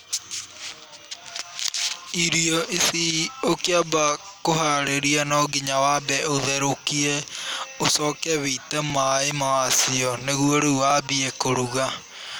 Irio ici ũkĩamba kũharĩria no nginya waambe ũtherũkie, ũcooke wĩite maaĩ maacio, nĩguo rĩũ waambie kũruga